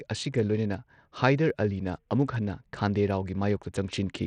ꯑꯁꯤꯒ ꯂꯣꯏꯅꯅ ꯍꯥꯢꯗꯔ ꯑꯂꯤꯅ ꯑꯃꯨꯛ ꯍꯟꯅ ꯈꯥꯟꯗꯦ ꯔꯥꯎꯒꯤ ꯃꯥꯌꯣꯛꯇ ꯆꯪꯁꯤꯟꯈꯤ꯫